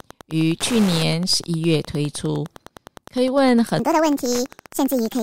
于去年十一月推出，可以问很多的问题，甚至于可以